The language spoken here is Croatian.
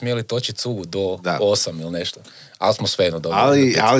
smjeli toći cugu do da. 8 ili nešto. Ali smo svejedno dobili. Ali, ali